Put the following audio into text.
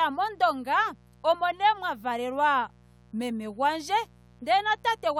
mondonga omo nee mwa valelwa meme gwandje ndee na tate